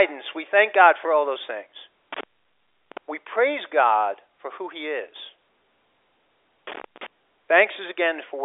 guidance. We thank God for all those things. We praise God for who He is. Thanks is again for